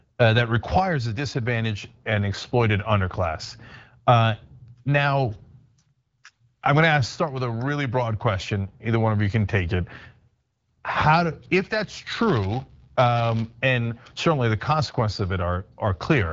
uh, that requires a disadvantaged and exploited underclass. Uh, now, I'm going to start with a really broad question. Either one of you can take it. How do, if that's true, um, and certainly the consequences of it are are clear,